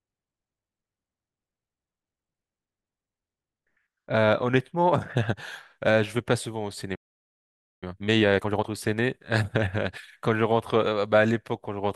Euh, honnêtement, euh, je vais pas souvent au cinéma, mais euh, quand je rentre au ciné, quand je rentre, euh, bah, à l'époque quand je rentrais